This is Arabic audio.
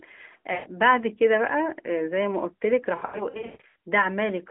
آه بعد كده بقى آه زي ما قلت لك راح قالوا ايه دع ما